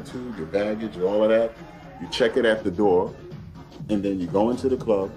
attitude, your baggage, all of that, you check it at the door, and then you go into the club